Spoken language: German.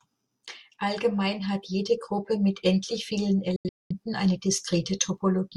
Allgemein hat jede Gruppe mit endlich vielen Elementen eine diskrete Topologie.